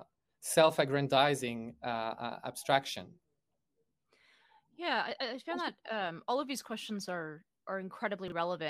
self aggrandizing uh, uh, abstraction. Yeah, I, I found that um, all of these questions are are incredibly relevant.